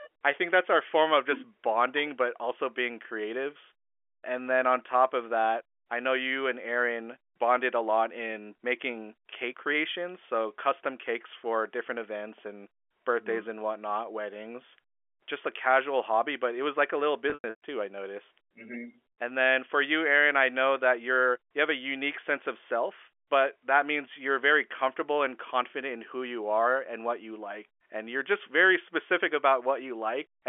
i think that's our form of just bonding but also being creatives and then on top of that I know you and Aaron bonded a lot in making cake creations, so custom cakes for different events and birthdays mm. and whatnot, weddings. Just a casual hobby, but it was like a little business too. I noticed. Mm-hmm. And then for you, Aaron, I know that you're you have a unique sense of self, but that means you're very comfortable and confident in who you are and what you like, and you're just very specific about what you like.